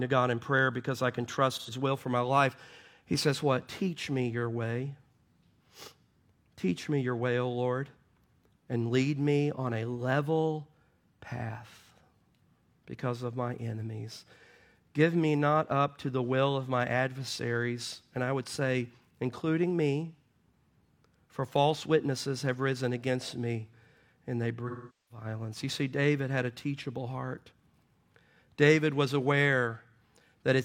to God in prayer because I can trust his will for my life, he says, What? Teach me your way. Teach me your way, O Lord, and lead me on a level path because of my enemies. Give me not up to the will of my adversaries, and I would say, including me, for false witnesses have risen against me, and they breathe violence. You see, David had a teachable heart. David was aware that it's